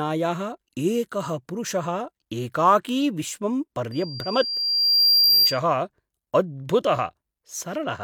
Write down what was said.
एकः पुरुषः एकाकी विश्वं पर्यभ्रमत्, एषः अद्भुतः, सरलः